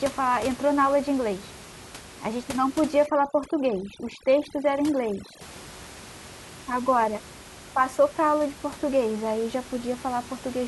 falar, entrou na aula de inglês. A gente não podia falar português. Os textos eram em inglês. Agora, passou para aula de português, aí já podia falar português